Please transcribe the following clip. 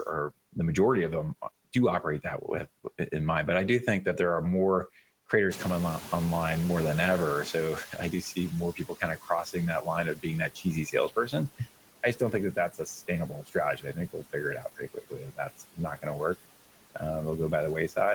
or the majority of them, do operate that with in mind. But I do think that there are more creators coming on, online more than ever. So I do see more people kind of crossing that line of being that cheesy salesperson. I just don't think that that's a sustainable strategy. I think they'll figure it out pretty quickly that that's not going to work. Uh, they'll go by the wayside.